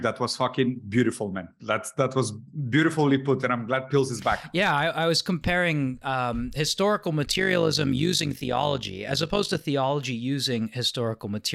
that was fucking beautiful, man. That's that was beautifully put, and I'm glad Pills is back. Yeah, I, I was comparing um, historical materialism using theology, as opposed to theology using historical